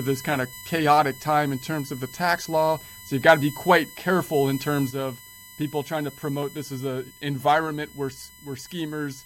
this kind of chaotic time in terms of the tax law. So you've got to be quite careful in terms of people trying to promote this as an environment where where schemers